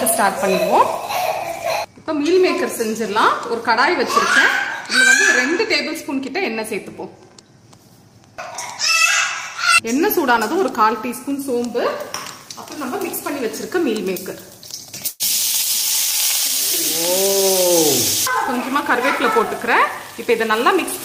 start பண்ணிடுவோம் இப்போ meal maker செஞ்சிடலாம் ஒரு கடாய் வச்சுருக்கேன் இதில் வந்து ரெண்டு டேபிள் ஸ்பூன் கிட்ட எண்ணெய் சேர்த்துப்போம் எண்ணெய் சூடானதும் ஒரு கால் டீஸ்பூன் சோம்பு அப்புறம் நம்ம மிக்ஸ் பண்ணி வச்சுருக்க மீல் மேக்கர் கொஞ்சமாக கருவேப்பிலை போட்டுக்கிறேன் இப்போ இதை நல்லா மிக்ஸ்